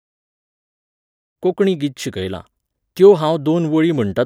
आतां हालींच भुरग्यांक एक कोंकणी गीत शिकयलां, त्यो हांव दोन वळी म्हणटां